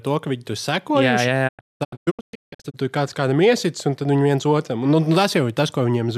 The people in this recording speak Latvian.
to, ka viņi tur sekoja. Jā, jā, jā. Tad sāk grūstīties, tad tur kāds kādam iesits, un tad viņi viens otram. Nu, nu, tas jau ir tas, ko viņiem